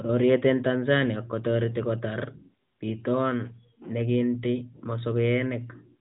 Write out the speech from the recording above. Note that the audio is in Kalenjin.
Bororyeet en Tanzania kotoretii kotaar bitoon neki ntiiy mosokeenik